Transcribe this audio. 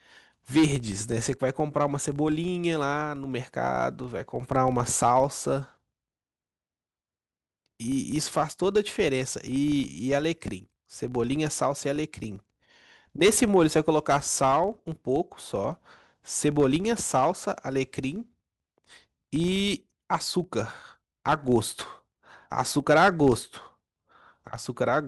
verdes, né? Você vai comprar uma cebolinha lá no mercado, vai comprar uma salsa, e isso faz toda a diferença. E, e alecrim, cebolinha, salsa e alecrim. Nesse molho você vai colocar sal, um pouco só, cebolinha, salsa, alecrim e açúcar. a gosto. Açúcar a gosto. Açúcar a